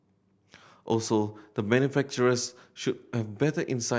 also the manufacturers should have better insight